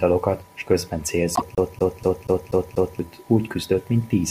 dalokat, s közben célzott, lőtt, úgy küzdött, mint tíz